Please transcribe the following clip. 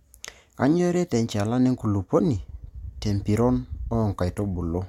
Kainyioo eret enchalan enkulupuoni te mpiron oo nkaitubulu.